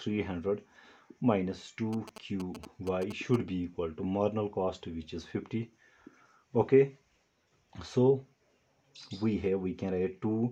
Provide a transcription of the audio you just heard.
300 minus 2qy should be equal to marginal cost which is 50 okay so we have we can write